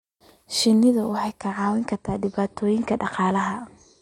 Shinnidu waxay kicin kartaa dhibaatooyin dhaqaale.